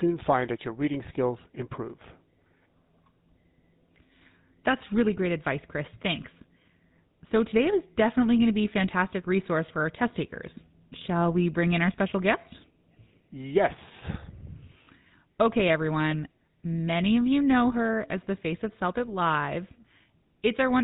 soon find that your reading skills improve. That's really great advice, Chris. Thanks. So today was definitely going to be a fantastic resource for our test takers. Shall we bring in our special guest? Yes. Okay, everyone. Many of you know her as the face of CELPIP Live. It's our